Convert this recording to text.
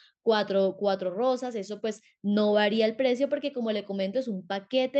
cuatro, cuatro rosas. Eso pues no varía el precio porque como le comento es un paquete